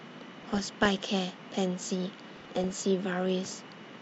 Hospicare Pansy and Sigvaris